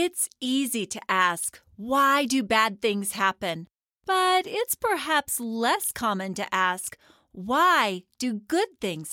It's easy to ask, why do bad things happen? But it's perhaps less common to ask, why do good things